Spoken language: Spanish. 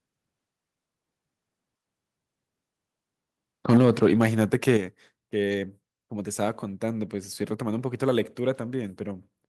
Con lo otro, imagínate que, que, como te estaba contando, pues estoy retomando un poquito la lectura también, pero,